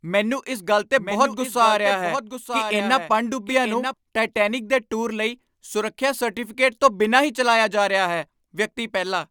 ਮੈਨੂੰ ਇਸ ਗੱਲ 'ਤੇ ਬਹੁਤ ਗੁੱਸਾ ਆ ਰਿਹਾ ਹੈ ਕੀ ਇਨ੍ਹਾਂ ਪਣਡੁੱਬੀਆਂ ਨੂੰ ਟਾਇਟੈਨਿਕ ਦੇ ਟੂਰ ਲਈ ਸੁਰੱਖਿਆ ਸਰਟੀਫਿਕੇਟ ਤੋਂ ਬਿਨਾਂ ਹੀ ਚੱਲਾਇਆ ਜਾ ਰਿਹਾ ਹੈ ਵਿਅਕਤੀ ਪਹਿਲਾ